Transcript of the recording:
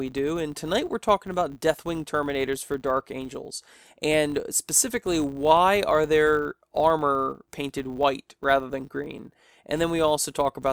we do. And tonight we're talking about Deathwing Terminators for Dark Angels, and specifically why are their armor painted white rather than green? And then we also talk about